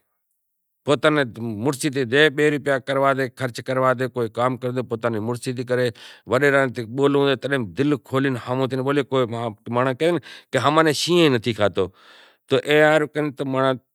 جے بئے روپیا خرچ کروا کام کرے جے وڈیراں تھیں بولنوو اے تو بھی دل کھولے ہامہوں تھے بولے تو ایئا ہاروں